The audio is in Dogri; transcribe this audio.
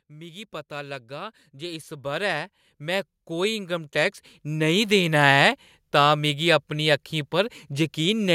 मिगी पता लग्गा जे इस बʼरै में कोई इन्कम टैक्स नेईं देना ऐ तां मिगी अपनी अक्खीं उप्पर जकीन